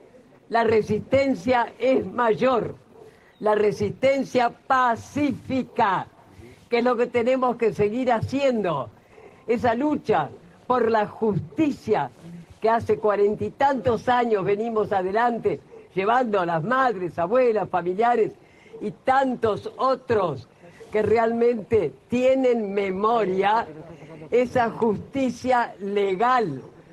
la resistencia es mayor, la resistencia pacífica, que es lo que tenemos que seguir haciendo, esa lucha por la justicia que hace cuarenta y tantos años venimos adelante llevando a las madres, abuelas, familiares y tantos otros que realmente tienen memoria, esa justicia legal,